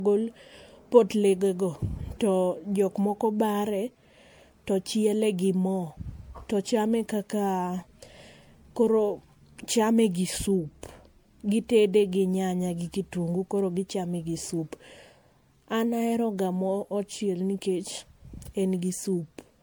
ogol potle ge go to jok moko bare to chiele gi moo to chame kaka koro chame gi sup gi tede gi nyanya gi kitungu koro gi chame gi sup. An ahero ga ma ochiel nikech en gi sup,